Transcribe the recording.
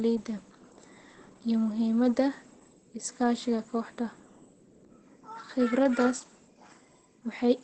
beeraleyda iyo muhiimadda iskaashiga kooxda. Khibraddaas waxay